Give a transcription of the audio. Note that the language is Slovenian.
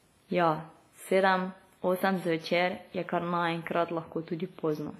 Ja, sedem, osem zvečer je kar naenkrat lahko tudi pozno.